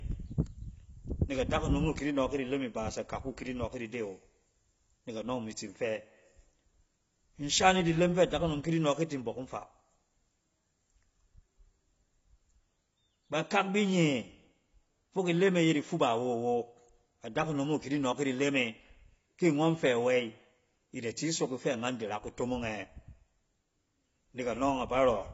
Nek adakunom wu ki di nɔɔik yit ide awo. Nek anɔng imi tsin fɛ in shan yit ilem fɛ dakunom kidi nɔk yit ni mbɔk nfaa. Bakak binye fok ilem e yet ifaba wo awo, adakunom wu ki di nɔɔk yit ilem e. Ki ngɔn fɛ awey, ida tsi sok ifɛ ngan di ra kutomong ɛ? Nek anɔng abarɔ,